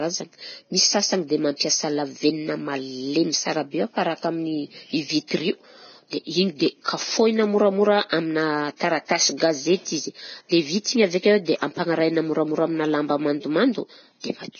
karazany, misy sasany dia mampiasa lavenona malemy sara be amparaka amin'ny i vitre io, dia igny dia kafôhina moramora aminà taratasy gazety izy, dia vita igny avy akeo dia ampanarahina moramora aminà lamba mandomando dia madio